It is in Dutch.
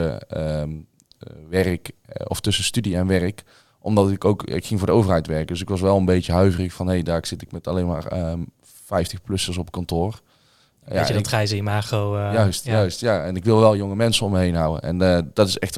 ehm, eh, werk, eh, of tussen studie en werk omdat ik ook, ik ging voor de overheid werken. Dus ik was wel een beetje huiverig van, hé, hey, daar zit ik met alleen maar 50-plussers ehm, op kantoor. Ja, je dat grijze imago. Eh, juist, juist. Ja, en ik wil wel jonge mensen omheen me houden. En eh, dat is echt